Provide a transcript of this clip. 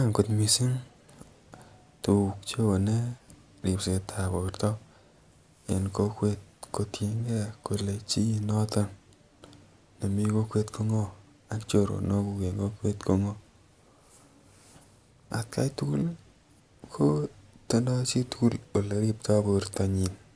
kot miising tuguk che onee ripset ab poorto, en kokwet kotiengee kole chii noton nemii kokwet ko ngoo ak choronokguk en kokwet ko ngoo, at kai tugul ko tindoo chitugul ole riptoo poorto nyiin